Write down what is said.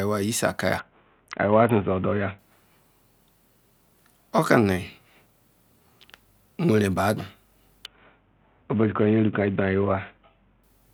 yizi aka ayiwa zzzodoya okanaim nkre bada obedikwa nyeraka ibe ayiwa